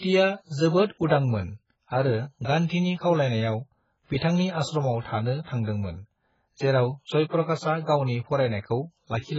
जोबोद उदांमोन आरो गान्धीनि खावलायनायाव, बिथांनि आश्रमाव थानो थांदोंमोन, जेराव जयप्रकाशा गावनि फरायनायखौ